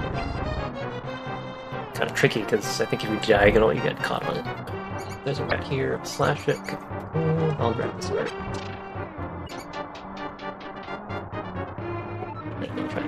tricky, because I think if you diagonal, you get caught on it. There's a rat here, slash it. I'll grab this rat.